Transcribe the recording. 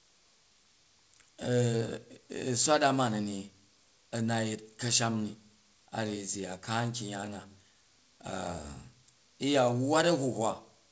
swat da ma ni ni a na yet kasnami a̱ ryyi za ya ka nkyung yak ga u̱ ya wyat a̱bahwa,